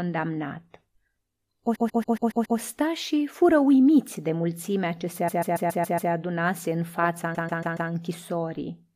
condamnat. Ostașii fură uimiți de mulțimea ce se adunase în fața închisorii.